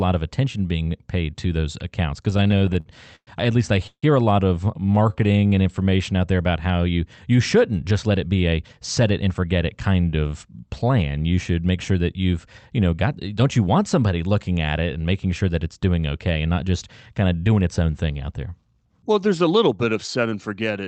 lot of attention being paid to those accounts? Because I know that, at least I hear a lot of marketing and information out there about how you, you shouldn't just let it be a set it and forget it kind of plan. You should make sure that you've, you know, got, don't you want somebody looking at it and making sure that it's doing okay and not just kind of doing its own thing out there? Well, there's a little bit of set and forget it,